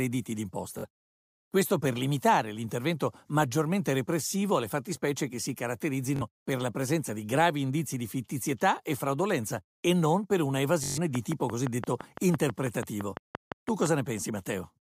crediti d'imposta. Questo per limitare l'intervento maggiormente repressivo alle fattispecie che si caratterizzino per la presenza di gravi indizi di fittizietà e fraudolenza e non per una evasione di tipo cosiddetto interpretativo. Tu cosa ne pensi, Matteo?